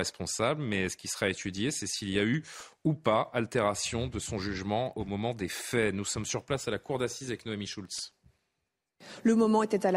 responsable, mais ce qui sera étudié, c'est s'il y a eu ou pas altération de son jugement au moment des faits. Nous sommes sur place à la cour d'assises avec Noémie Schulz. Le moment était à la